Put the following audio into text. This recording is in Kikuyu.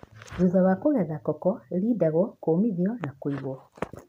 Thutha wa kũgetha koko ĩrindagwo , kũmithio na kũigũo.